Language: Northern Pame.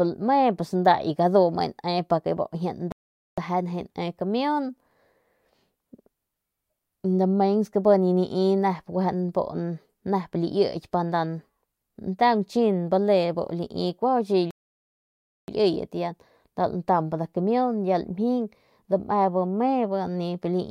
lame pus nda ki gadu nijiy lame ndeje nijiy ne kamiun mens bi nip lai bu nda lamjing y dame bi nip lai